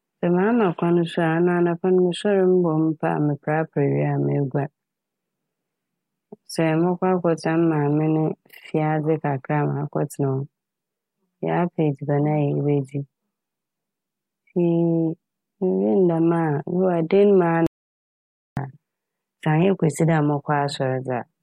Sɛ maa ma kwan so a ɔno anapa no mosoɛr mobɔ me mpaa, meprapra wie a meguar. Sɛ mɔkɔ akɔtsena me maame ne fiadze kakra a, makɔtsena hɔ. Yɛapɛ edziaban a yebedzi pii mewie ne dɛm a bi wɔ hɔ a dan mu a sɛ annyɛ kwasida mɔkɔ asɔr dze a.